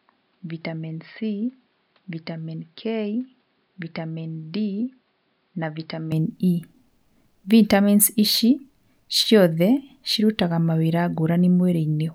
vitamin C, vitamin K, vitamin D na vitamin E. Vitamins ici ciothe cirutaga mawĩra ngũrani mwĩrĩ-inĩ